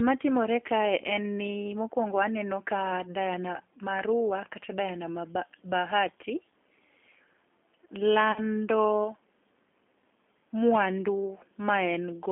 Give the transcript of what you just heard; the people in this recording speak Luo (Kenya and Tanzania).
Gimatimore kae en ni mokwongo aneno ka Diana Marua kata Diana Bahati lando mwandu ma en